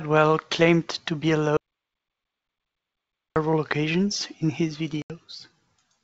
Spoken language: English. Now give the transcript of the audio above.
Treadwell claimed to be alone several occasions in his videos.